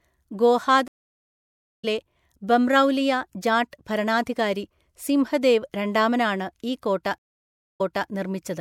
ഗോഹാദ് ബംറൗലിയ ജാട്ട് ഭരണാധികാരി സിംഹദേവ് രണ്ടാമനാണ് ഈ കോട്ട നിർമ്മിച്ചത്.